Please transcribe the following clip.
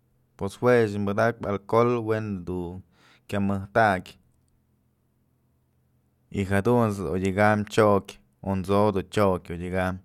Pues juëch padakpyë alcohol we'en jedun kya mëjk takyë y jadunt's odyëkam chyokyë amso'o dun chyok odyëkam.